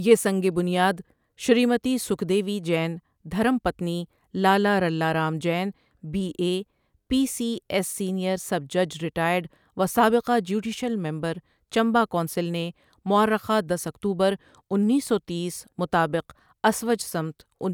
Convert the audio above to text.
یہ سنگ بنیاد شریمتی سُکھ دیوی جین دھرم پتنی Lala Rala Ram Jain B A, P C S senior sub جج ریٹائرڈ و سابقہ جوڈیشل ممبر چمبہ کونسل نے مورخہ دس اکتوبر انیس سو تیس مطابق اسوج سمت